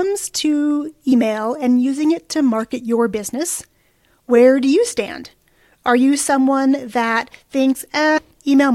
comes to email and using it to market your business, where do you stand? Are you someone that thinks, eh, email